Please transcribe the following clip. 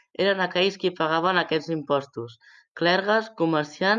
eren aquells qui pagaven aquests impostos: clergues, comerciants